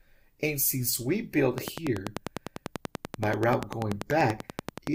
And since we built here, my route going back,